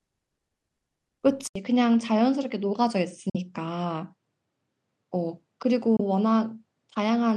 그치. 그냥 자연스럽게 녹아져 있으니까. 어, 그리고 워낙 다양한